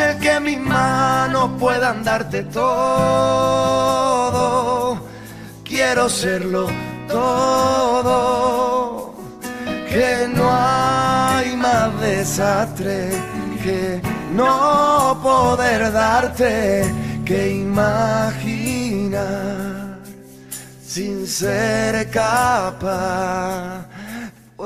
el que mis manos puedan darte todo. Quiero serlo todo, que no hay más desastre que no poder darte que imaginar sin ser capaz,